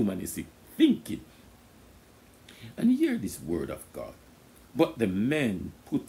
humanistic thinking. And hear this word of God. But the men put